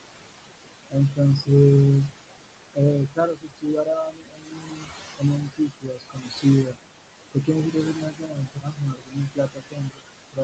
Entonces, eh, claro, si estoy varado en un, en un en un sitio desconocido, ¿de qué me sirve hacer una llamada internacional si ni plata tengo? Probablemente